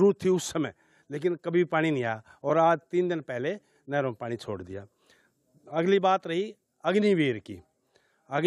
ज़रूरत थी उस समय लेकिन कभी पानी नहीं आया और आज तीन दिन पहले नहरों में पानी छोड़ दिया अगली बात रही अग्निवीर की